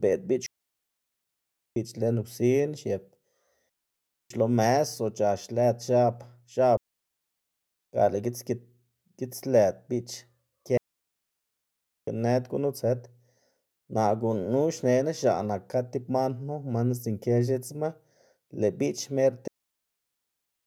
c̲h̲uꞌnnbeꞌd biꞌch biꞌch lën kwsin xiep lo mes o c̲h̲ax lëd x̱ab- x̱abma ga lëꞌ gitskid gitslëd biꞌch kë nëd gunu tsëd. Naꞌ gunu xnená x̱aꞌ nak kad tib man knu ma sdzinnkë x̱itsma lëꞌ biꞌch mer